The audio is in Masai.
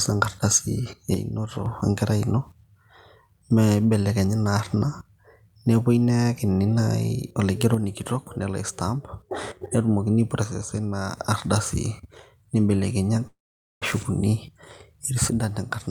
enkardasi einoto enkerai ino meeibelekenyi ina arrna nepuoi neyakini naaji olaigeroni kitok nelo ai stamp netumokini ai process aa nibelekenyi etisidana enkarrna